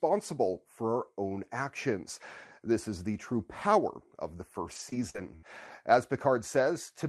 responsible for our own actions. This is the true power of the first season. As Picard says, to